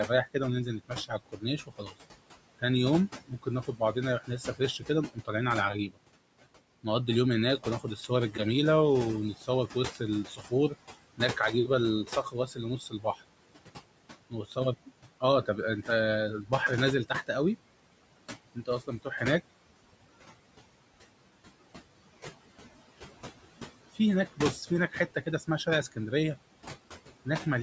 نريح كده وننزل نتمشى على الكورنيش وخلاص تاني يوم ممكن ناخد بعضنا واحنا لسه فريش كده نقوم طالعين على عجيبة نقضي اليوم هناك وناخد الصور الجميلة ونتصور في وسط الصخور هناك عجيبة الصخر واصل لنص البحر نتصور اه طب انت البحر نازل تحت قوي انت اصلا بتروح هناك في هناك بص في هناك حتة كده اسمها شارع اسكندرية هناك